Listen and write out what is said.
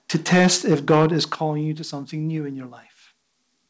to test if God is calling you to something new in your life.